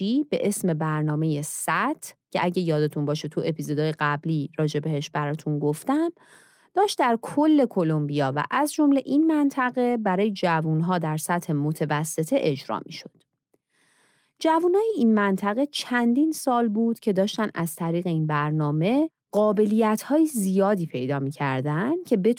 به اسم برنامه ست که اگه یادتون باشه تو اپیزودهای قبلی راجع بهش براتون گفتم داشت در کل کلمبیا و از جمله این منطقه برای جوونها در سطح متوسطه اجرا میشد. شد. جوانای این منطقه چندین سال بود که داشتن از طریق این برنامه قابلیت های زیادی پیدا کردن که